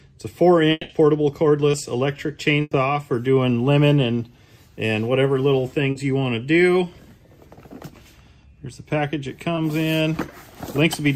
It's a 4-inch portable cordless electric chainsaw for doing limbing and, and whatever little things you want to do. Here's the package it comes in. Links will be